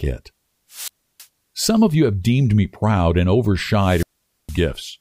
it. Some of you have deemed me proud and overshy gifts.